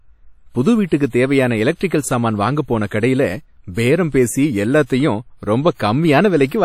புது வீட்டுக்கு தேவையான எலக்ட்ரிக்கல் சாமான் வாங்கப் போன கடையில பேரம் பேசி எல்லாத்தையும் ரொம்ப கம்மியான விலைக்கு